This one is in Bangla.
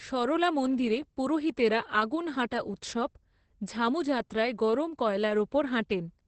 সরলা মন্দিরে, পুরোহিতেরা আগুন হাঁটা উৎসব, ঝামু যাত্রায় গরম কয়লার ওপর হাঁটেন।